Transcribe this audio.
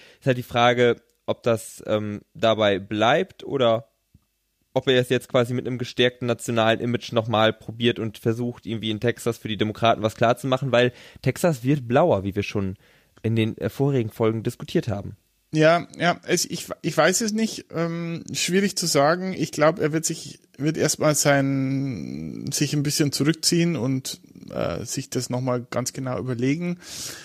Ist halt die Frage, ob das ähm, dabei bleibt oder ob er es jetzt quasi mit einem gestärkten nationalen Image nochmal probiert und versucht, irgendwie in Texas für die Demokraten was klarzumachen, weil Texas wird blauer, wie wir schon in den äh, vorigen Folgen diskutiert haben. Ja, ja, ich, ich, ich weiß es nicht. Ähm, schwierig zu sagen. Ich glaube, er wird sich, wird erstmal sein, sich ein bisschen zurückziehen und äh, sich das nochmal ganz genau überlegen.